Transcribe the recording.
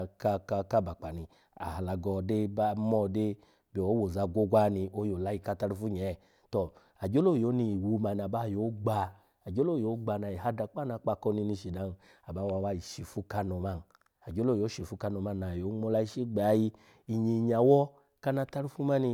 ka-ka kabakpa ni aha alago de ba mo de byo owoza gwogwa ni oyo olayi ka atarifu nyee, to agyolo yo oni yiwu mani abawa yogba agyolo yogba na ayi hada kpa ana akpako neneshi dan aba wa wa shifu kano man, agyola shifu kano man na ayo ngmola ishi gbayayi, inyi nyawo kanatarifu mani